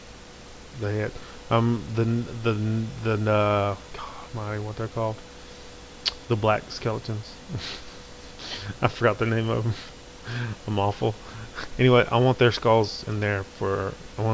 the head. Um, the the the uh, God, my what they're called, the black skeletons. I forgot the name of them. I'm awful. Anyway, I want their skulls in there for, I want